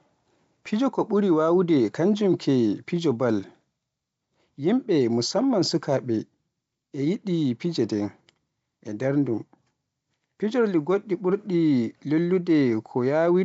fijo ko buri wawude kanjum ke fijo ball. Yimbe musamman sukaabe e yiɗi fiyje den e ndaarde ɗum. Pijirlooji goɗɗi ɓurɗi lollude ko wayi